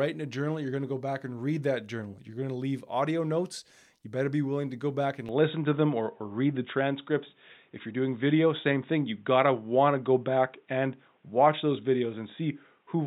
write in a journal, you're going to go back and read that journal. You're going to leave audio notes. You better be willing to go back and listen to them or, or read the transcripts. If you're doing video, same thing. You got to want to go back and watch those videos and see who